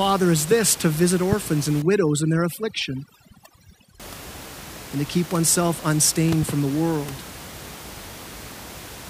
Father is this to visit orphans and widows in their affliction and to keep oneself unstained from the world.